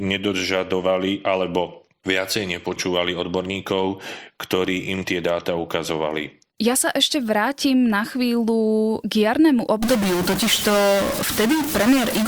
nedržadovali alebo viacej nepočúvali odborníkov, ktorí im tie dáta ukazovali. Ja sa ešte vrátim na chvíľu k jarnému obdobiu, totižto vtedy premiér Igor